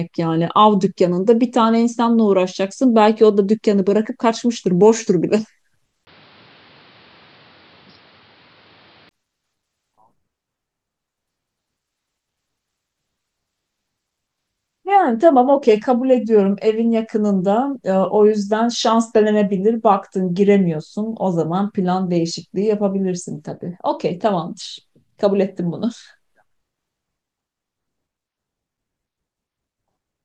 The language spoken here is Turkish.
yani av dükkanında bir tane insanla uğraşacaksın belki o da dükkanı bırakıp kaçmıştır boştur bile. Yani tamam okey kabul ediyorum evin yakınında E, o yüzden şans denenebilir baktın giremiyorsun o zaman plan değişikliği yapabilirsin tabii. Okey tamamdır kabul ettim bunu.